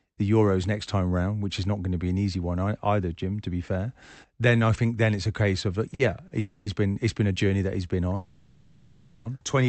the Euros next time round, which is not going to be an easy one either, Jim, to be fair, then I think then it's a case of yeah, he's been it's been a journey that he's been on.